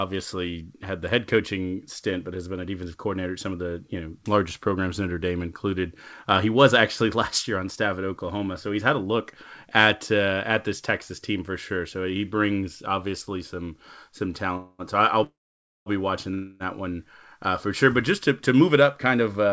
obviously had the head coaching stint, but has been a defensive coordinator at some of the you know largest programs, Notre Dame included. Uh, he was actually last year on staff at Oklahoma, so he's had a look at uh, at this Texas team for sure. So he brings obviously some some talent. So I, will be watching that one. Uh, for sure, but just to, to move it up kind of